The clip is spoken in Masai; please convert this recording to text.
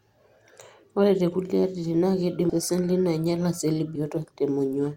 ore tekulie atitin, na kindim osesen lino ainyiala iseli biot temonyua.